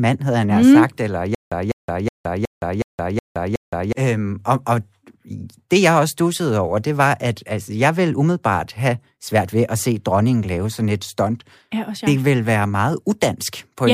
mand, havde han mm. sagt, eller jeg, Øhm, og, og det jeg også stussede over, det var, at altså, jeg vil umiddelbart have svært ved at se dronningen lave sådan et stunt. Ja, også ja. det vil være meget udansk på ja.